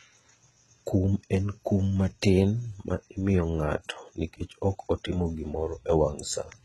Kum en kum matin ma imiyo ng'ato nikech ok otimo gimoro e wang' sa.